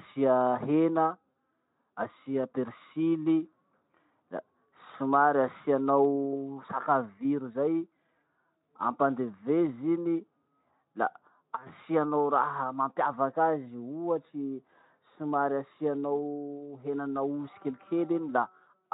asia hena, asia persil, da somary asianao sakaviro zay, ampadevezy iny, la asianao raha mampiavaky azy ohatsy somary asianao henan'aosy kelikely iny la